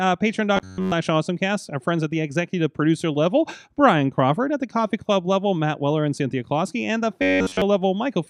uh, patreon.com slash awesomecast, our friends at the executive producer level, Brian Crawford, at the coffee club level, Matt Weller and Cynthia Klosky, and the fan of the show level, Michael